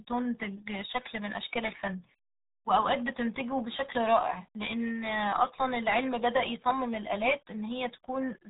تنتج شكل من أشكال الفن ، وأوقات بتنتجه بشكل رائع ، لإن اصلا العلم بدأ يصمم الآلات إن هي تكون